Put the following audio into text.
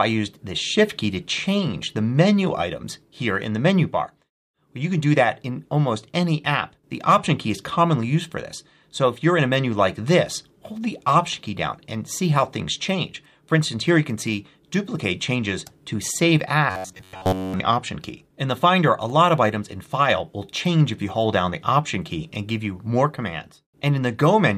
I used the shift key to change the menu items here in the menu bar. Well, you can do that in almost any app. The option key is commonly used for this. So if you're in a menu like this hold the option key down and see how things change. For instance here you can see Duplicate changes to Save As if I hold down the Option key. In the Finder, a lot of items in File will change if you hold down the Option key and give you more commands. And in the Go menu,